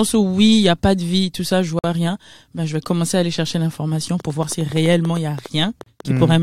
sens où oui, il n'y a pas de vie, tout ça, je vois rien, ben, je vais commencer à aller chercher l'information pour voir si réellement il n'y a rien qui mmh. pourrait